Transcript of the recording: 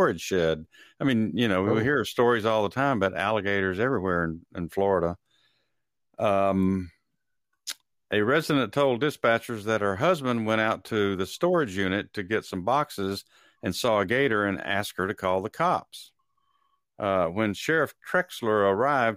shed. I mean, you know, oh. we hear stories all the time about alligators everywhere in, in Florida. Um, a resident told dispatchers that her husband went out to the storage unit to get some boxes and saw a gator and asked her to call the cops. Uh, when Sheriff Trexler arrived,